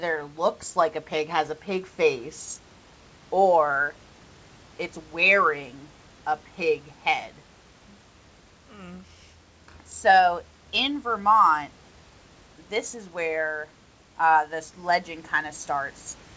either looks like a pig, has a pig face, or it's wearing a pig head. Mm. So in Vermont, this is where uh, this legend kind of starts.